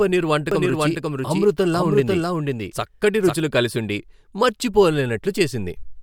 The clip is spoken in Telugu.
పన్నీర్ వంటకం రుచి అమృతంలా ఉండింది, చక్కటి రుచులు కలిసుండి మర్చిపోలేనట్లు చేసింది.